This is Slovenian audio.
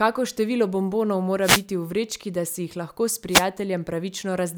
Kako število bonbonov mora biti v vrečki, da si jih lahko s prijateljem pravično